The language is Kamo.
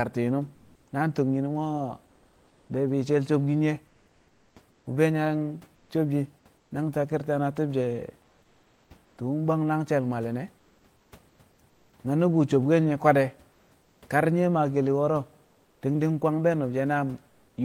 yi̱karti̱ nyinum na tu̱m nyinimo be̱ẹbi̱ she̱l sobkin she̱ wu̱ be̱ nyi̱ yang sobshi nang taki̱rta na ti̱bshe̱ tu̱u̱ bwang nang she̱l mwali̱n ne̱ na nu̱bu̱ sobkel nye̱ kwad de̱ kar nyi̱ we̱ maa ke̱li̱ wo̱ro̱ ti̱ng di̱ kwang na be̱ nu̱bu̱ na